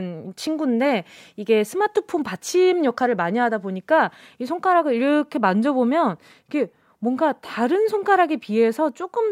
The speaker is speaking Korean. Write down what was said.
친구인데 이게 스마트폰 받침 역할을 많이 하다 보니까 이 손가락을 이렇게 만져보면 이게 뭔가 다른 손가락에 비해서 조금